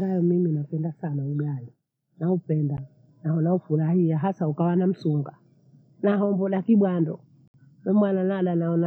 haniuo napenda sana ugali naupenda na naufurahia hasa ukawa na msunga. Na hombo na kibwando emwana nada naona